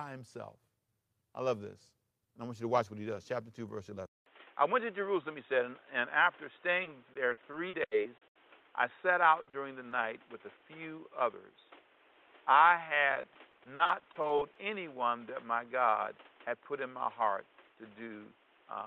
by himself. I love this. And I want you to watch what he does. Chapter 2, verse 11. I went to Jerusalem, he said, and, and after staying there three days, I set out during the night with a few others. I had not told anyone that my God had put in my heart to do uh,